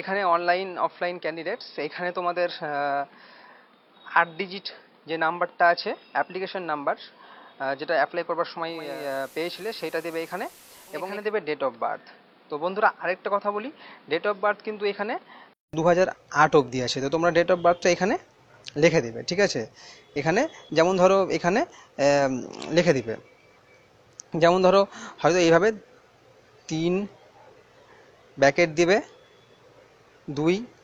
এখানে online offline candidates এখানে তোমাদের আট ডিজিট যে নাম্বারটা আছে অ্যাপ্লিকেশন নাম্বার যেটা অ্যাপ্লাই করবার সময় পেয়েছিলে সেইটা দেবে এখানে এবং এখানে দেবে ডেট অফ বার্থ তো বন্ধুরা আরেকটা কথা বলি ডেট অফ বার্থ কিন্তু এখানে দু হাজার আট অবধি আছে তো তোমরা ডেট অফ বার্থটা এখানে লিখে দিবে ঠিক আছে এখানে যেমন ধরো এখানে লিখে দিবে যেমন ধরো হয়তো এইভাবে তিন ব্যাকেট দিবে দুই